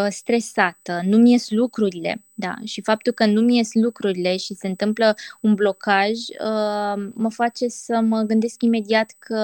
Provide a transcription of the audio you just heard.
stresată, nu-mi ies lucrurile, da, și faptul că nu-mi ies lucrurile și se întâmplă un blocaj, mă face să mă gândesc imediat că